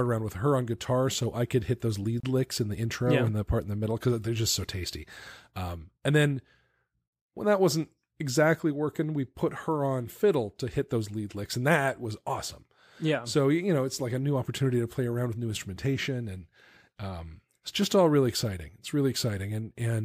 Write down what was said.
around with her on guitar so I could hit those lead licks in the intro yeah. and the part in the middle because they're just so tasty um, and then when that wasn't exactly working, we put her on fiddle to hit those lead licks, and that was awesome. Yeah. So you know, it's like a new opportunity to play around with new instrumentation, and um, it's just all really exciting. It's really exciting, and and